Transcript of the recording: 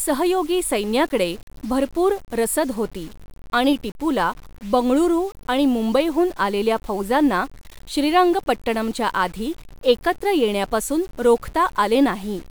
सहयोगी सैन्याकडे भरपूर रसद होती आणि टिपूला बंगळुरू आणि मुंबईहून आलेल्या फौजांना श्रीरंगपट्टणमच्याआधी एकत्र येण्यापासून रोखता आले नाही.